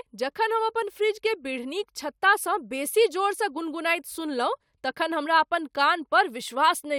जखन हम अपन फ्रिजकेँ बिढ़नीक छत्तासँ बेसी जोरसँ गुनगुनाइत सुनलहुँ तखन हमरा अपन कान पर विश्वास नहि